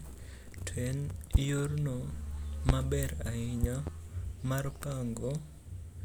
to en yorno maber ahinya mar pango